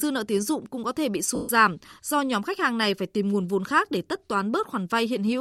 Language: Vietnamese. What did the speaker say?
dư nợ tiến dụng cũng có thể bị sụt giảm do nhóm khách hàng này phải tìm nguồn vốn khác để tất toán bớt khoản vay hiện hữu